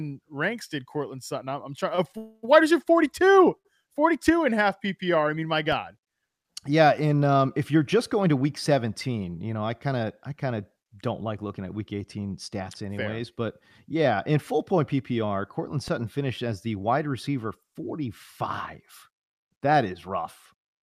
ranks? Did Courtland Sutton? I'm, I'm trying. Why does your 42, 42 and half PPR? I mean, my God. Yeah, and um, if you're just going to week 17, you know, I kind of I kind of don't like looking at week 18 stats anyways, Fair. but yeah, in full point PPR, Courtland Sutton finished as the wide receiver 45 that is rough.